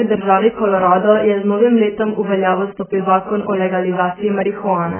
državi Kolorado je z novim letom v veljavo stopil zakon o legalizaciji marihuane.